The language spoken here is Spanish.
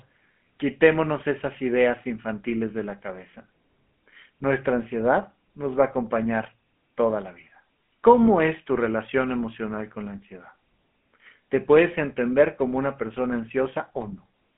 quitémonos esas ideas infantiles de la cabeza. Nuestra ansiedad nos va a acompañar toda la vida. ¿Cómo es tu relación emocional con la ansiedad? ¿Te puedes entender como una persona ansiosa o no?